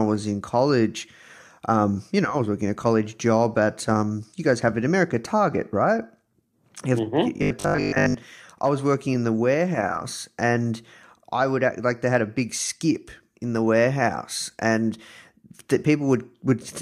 was in college, um, you know, I was working a college job at, um, you guys have it, America, Target, right? You have, mm-hmm. you have Target. And I was working in the warehouse and I would act like they had a big skip in the warehouse and that people would, would